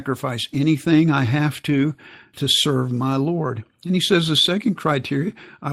sacrifice anything I have to to serve my Lord. And he says the second criteria I